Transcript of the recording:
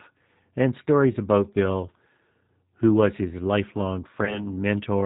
and stories about Bill, who was his lifelong friend, mentor,